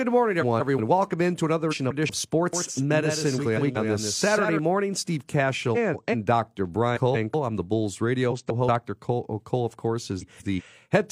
good morning, everyone. Welcome into another edition of Sports Medicine Weekly on this Saturday morning. Steve Kashul and Dr. Brian Cole. I'm the Bulls radio host. Dr. Cole, oh, Cole of course, is the head